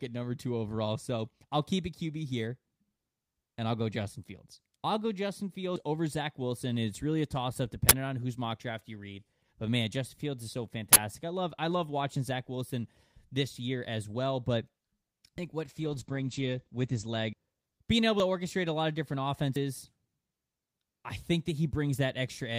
at number two overall. So I'll keep a QB here, and I'll go Justin Fields. I'll go Justin Fields over Zach Wilson. It's really a toss up, depending on whose mock draft you read. But man, Justin Fields is so fantastic. I love I love watching Zach Wilson this year as well. But I think what Fields brings you with his leg, being able to orchestrate a lot of different offenses, I think that he brings that extra